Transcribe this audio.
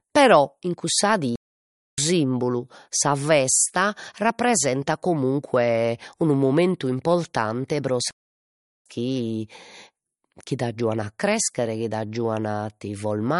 però in cussa die simbulu, sa festa rappresentat comunque unu momentu importante pro sas chi t'aggiuan a crescher, chi t'aggiuan a ti formare,